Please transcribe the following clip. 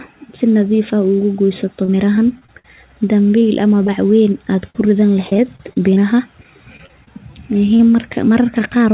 si nadiif ah aad ugosoto, danbiil ama bac weyn aad kuridan leheed, mararka qaar